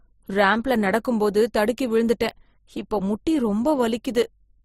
ராம்ப்ல நடக்கும்போது தடுக்கி விழுந்துட்டேன், இப்ப முட்டி ரொம்ப வலிக்குது.